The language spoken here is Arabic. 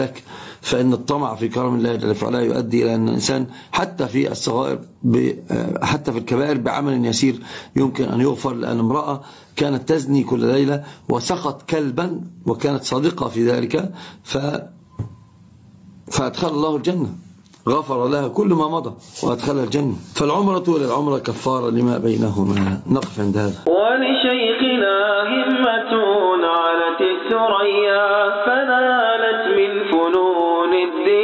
ذاك فإن الطمع في كرم الله جل وعلا يؤدي إلى أن الإنسان حتى في الصغائر حتى في الكبائر بعمل يسير يمكن أن يغفر لأن امرأة كانت تزني كل ليلة وسقط كلبا وكانت صادقة في ذلك ف فأدخل الله الجنة غفر لها كل ما مضى وأدخلها الجنة فالعمرة للعمرة كفارة لما بينهما نقف عند هذا ولشيخنا همة على الثريا فلا